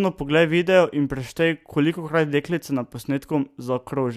poglej video in preštej, kolikokrat deklica na posnetku zakroži.